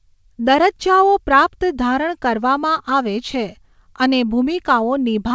દરજ્જાઓ પ્રાપ્ત ધારણ કરવામાં આવે છે અને ભૂમિકાઓ